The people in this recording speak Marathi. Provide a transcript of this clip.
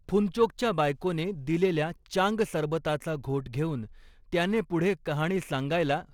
फुनचोकच्या बायकोने दिलेल्या चांग सरबताचा घोट घेऊन त्याने पुढे कहाणी सांगायला